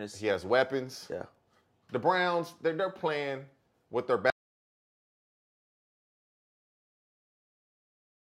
He has weapons. Yeah. The Browns, they're, they're playing with their backup man,